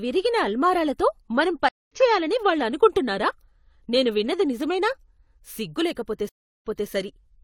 విరిగిన అల్మారాలతో మనం చేయాలని వాళ్ళు అనుకుంటున్నారా! నేను విన్నది నిజమేనా? సిగ్గులేకపోతే సరి.